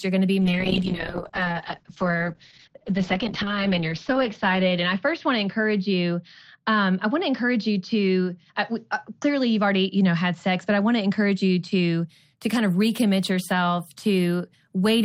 you're going to be married, you know, uh, uh for the second time and you're so excited. And I first want to encourage you. Um, I want to encourage you to uh, uh, clearly you've already you know had sex, but I want to encourage you to to kind of recommit yourself to waiting